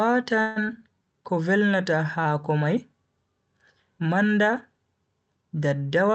watan ko velnata hako mai, manda, daddawa,